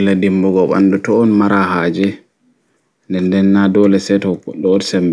ɗimɓugo ɓanɗu toi on maraa haaje nɗe nɗe na ɗole sai to goɗɗo woɗi semɓe